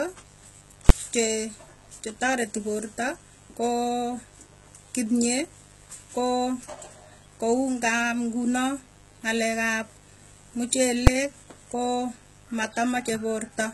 chee chetareti porta, koo kimye koo kou ngaam ngunoo ng'alek ap muchelek koo matamache porta.